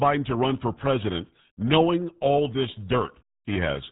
Biden to run for president knowing all this dirt he has in